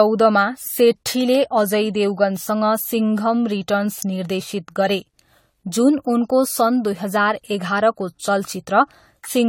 चौधमा, सेट्ठीले अजय देवगनसँग सिङ्घम रिटर्न्स निर्देशित गरे, जुन उनको सन् दुई हजार एघाह्रको चलचित्र